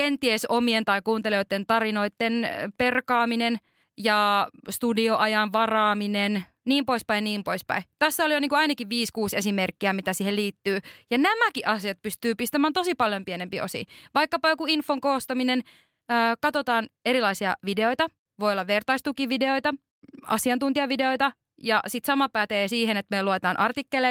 kenties omien tai kuuntelijoiden tarinoiden eh, perkaaminen ja studioajan varaaminen, niin poispäin, niin poispäin. Tässä oli jo niin kuin ainakin 5-6 esimerkkiä, mitä siihen liittyy. Ja nämäkin asiat pystyy pistämään tosi paljon pienempi osi. Vaikkapa joku infon koostaminen, äh, katsotaan erilaisia videoita, voi olla vertaistukivideoita, asiantuntijavideoita, ja sitten sama pätee siihen, että me luetaan artikkeleita,